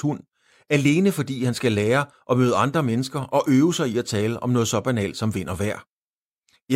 hund, alene fordi han skal lære at møde andre mennesker og øve sig i at tale om noget så banalt som vind og vejr.